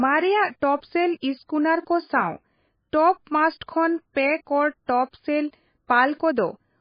ᱢᱟᱨᱮᱭᱟᱜ ᱴᱚᱯᱥᱮᱞ ᱤᱥᱠᱩᱱᱟᱨ ᱠᱚ ᱥᱟᱶ ᱴᱚᱯᱢᱟᱥᱴ ᱠᱷᱚᱱ ᱯᱮᱠᱚᱬ ᱴᱚᱯᱥᱮᱞ ᱯᱟᱞ ᱠᱚᱫᱚ